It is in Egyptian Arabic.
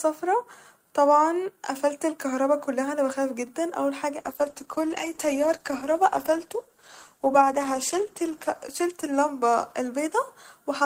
الصفرا ، طبعا قفلت الكهربا كلها انا بخاف جدا أول حاجة قفلت كل أي تيار كهربا قفلته وبعدها شلت الك- شلت اللمبة البيضة